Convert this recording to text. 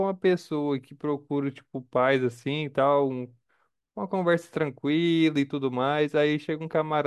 uma pessoa que procura, tipo, paz assim e tal, um- uma conversa tranquila e tudo mais, aí chega um camarada